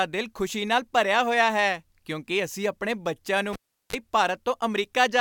ਦਿਲ ਖੁਸ਼ੀ ਨਾਲ ਭਰਿਆ ਹੋਇਆ ਹੈ ਕਿਉਂਕਿ ਅਸੀਂ ਆਪਣੇ ਬੱਚਿਆਂ ਨੂੰ ਲਈ ਭਾਰਤ ਤੋਂ ਅਮਰੀਕਾ ਜਾ